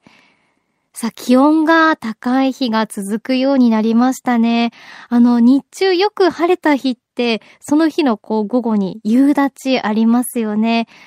さあ気温が高い日が続くようになりましたねあの日中よく晴れた日ってその日のこう午後に夕立ありますよね